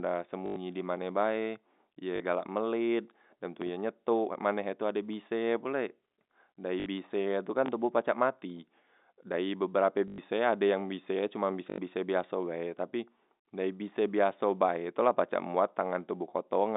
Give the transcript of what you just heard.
modah sembunyi dimane bae, ye galak melet, dem tu ye nyetuk mak mane ye tu ade bise pulek, dari bise ye tu kan toboh pacak mati. Dayi beberape bise ade yang bise ye cuman bise- bise biaso bae, tapi dari bise biaso bae tu la pacak muat tangan toboh kotong